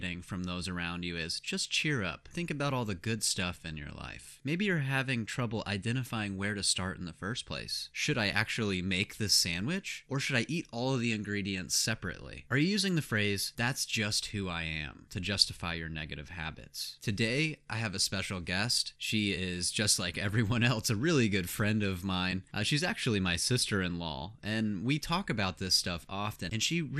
getting from those around you is just cheer up. Think about all the good stuff in your life. Maybe you're having trouble identifying where to start in the first place. Should I actually make this sandwich, or should I eat all of the ingredients separately? Are you using the phrase, that's just who I am, to justify your negative habits? Today, I have a special guest. She is, just like everyone else, a really good friend of mine. Uh, she's actually my sister in law, and we talk about this stuff often, and she really